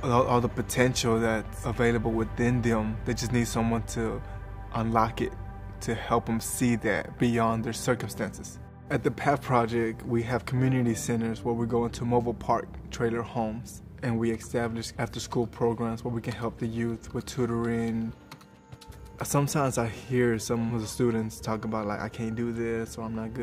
all, all the potential that's available within them. They just need someone to unlock it to help them see that beyond their circumstances. At the PATH Project, we have community centers where we go into mobile park trailer homes and we establish after school programs where we can help the youth with tutoring. Sometimes I hear some of the students talk about like, I can't do this or I'm not